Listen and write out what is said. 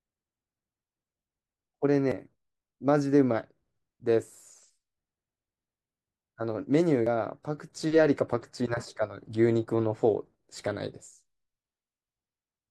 これね、マジでうまいです。あの、メニューがパクチーありかパクチーなしかの牛肉の方しかないです。